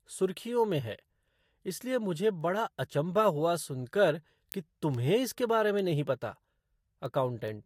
सुर्खियों में है, इसलिए मुझे बड़ा अचम्भा हुआ सुनकर कि तुम्हें इसके बारे में नहीं पता। अकाउंटेंट